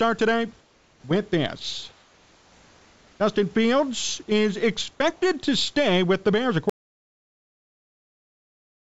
start today with this. Justin Fields is expected to stay with the Bears, according Jeremy